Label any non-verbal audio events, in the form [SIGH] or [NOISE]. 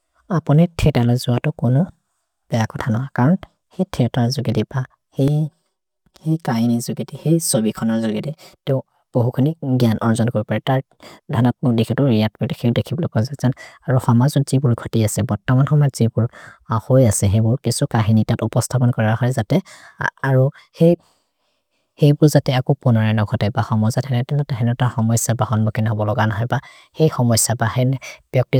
अपने थेअत्रलो जो अतो कोनो बेअ कोथनो अकौन्त्। हेइ थेअत्रलो जो गेदिब। हेइ कहिनि जो गेदिब। हेइ सोबि खनलो जो गेदिब। तो पहुकनि ग्यन् अर्जन् कोइ परे। तरि धनत्नु दिखे तो रेअच्त् पे देखिन् देखिब्लो कौजछन्। अरो हम जो छिबुल् घोति यसेब। तमन् हम छिबुल् होइ यसे हेबो। केसो कहिनि ततु उपस्थपन् कोर हर जते। अरो हेइ [HESITATION] हेबु जते अको पोन रैन घोतैब। हम जते रैन जते। हैन् अत हम इस ब। हन्म केन बलोगन हैब। हेइ हम इस ब। हैन् प्यक्ति